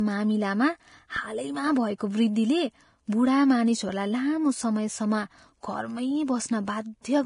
मामिलामा हालैमा भएको वृद्धिले बुढा मानिसहरूलाई लामो समयसम्म घरमै बस्न बाध्य